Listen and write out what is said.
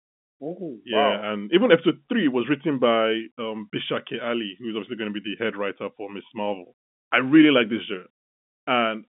Ooh, yeah, wow. and even episode three was written by um, Bisha K. Ali, who is obviously going to be the head writer for Miss Marvel. I really like this show, and